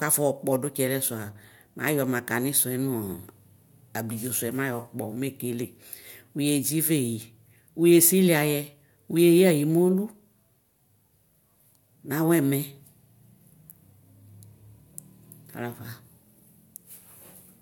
afɔ ɔkpɔdʋ tsɛlɛsʋa mayɔ makanɩ sʋɛ nʋ ablidzo sʋɛ mayɔ kpɔ nekele. Wʋyedzɩ veyi wʋye sili ayɛ wʋyeya ayɩmɔlʋ nawʋ ɛmɛ talafa.